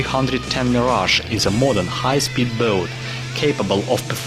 14310 Mirage is a modern high-speed boat capable of